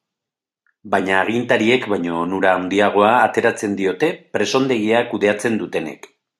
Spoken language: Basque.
Baina agintariek baino onura handiagoa ateratzen diote presondegia kudeatzen dutenek.